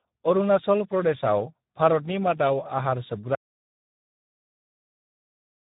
अरुणाचल प्रदेशआव भारतनि मादाव आहार सोबग्रा